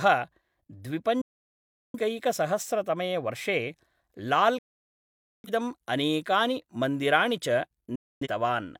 द्विपञ्चाशदधिकैकसहस्रतमे वर्षे लाल् इतीदम् अनेकानि मन्दिराणि च निर्मितवान्।